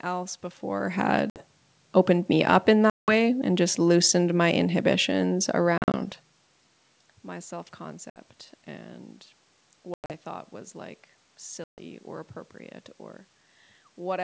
else before had opened me up in that way and just loosened my inhibitions around my self concept and what I thought was like silly or appropriate or whatever